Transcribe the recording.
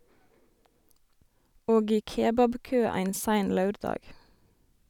Og i kebabkø ein sein laurdag.